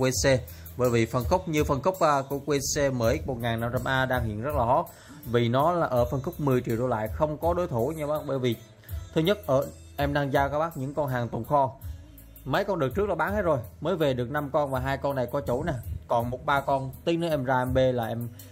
QC bởi vì phân khúc như phân khúc uh, của QC MX 1500A đang hiện rất là hot vì nó là ở phân khúc 10 triệu đô lại không có đối thủ nha bác bởi vì thứ nhất ở em đang giao các bác những con hàng tồn kho mấy con được trước là bán hết rồi mới về được 5 con và hai con này có chủ nè còn một ba con tí nữa em ra em bê là em